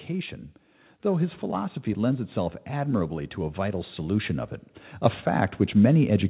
education, though his philosophy lends itself admirably to a vital solution of it, a fact which many